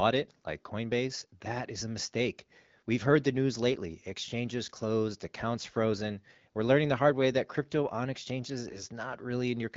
it, like Coinbase, that is a mistake. We've heard the news lately exchanges closed, accounts frozen. We're learning the hard way that crypto on exchanges is not really in your